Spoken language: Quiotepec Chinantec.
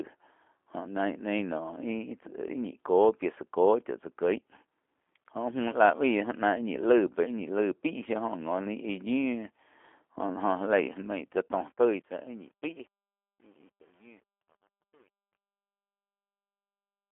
jó nein-nein íh tsá ih ñih kóo pieza kóo chá tsá kieg jóh áh müh lá baí do náh áh ñi laig pi shiu joh ngo ní aig yiu joh já leí tsá tó toig tsáh íh ñih pei íh-íh chá yiu lau múo shoi tsá bei góh taig tsaí chá já la íh ñi péi